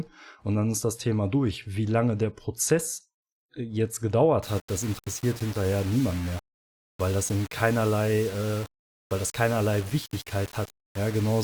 und dann ist das Thema durch. Wie lange der Prozess äh, jetzt gedauert hat, das interessiert hinterher niemand mehr, weil das in keinerlei, äh, weil das keinerlei Wichtigkeit hat. Ja, genauso